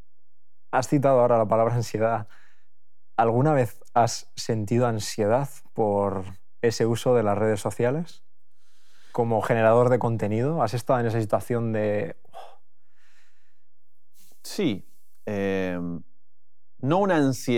Has citado ahora la palabra ansiedad. ¿Alguna vez has sentido ansiedad por ese uso de las redes sociales? Como generador de contenido, ¿has estado en esa situación de... Oh"? Sí. Em, no una ansiedad